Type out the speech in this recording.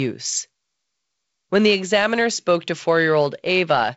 abuse. When the examiner spoke to four year old Ava,